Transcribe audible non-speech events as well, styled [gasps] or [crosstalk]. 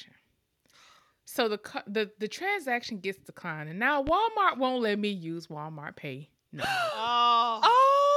So the the the transaction gets declined, and now Walmart won't let me use Walmart Pay. No. [gasps] oh. oh